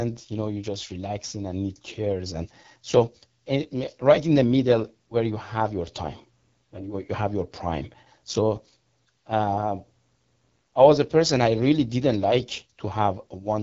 end you know you're just relaxing and need cares and so in, right in the middle where you have your time and you, you have your prime so uh, i was a person i really didn't like to have one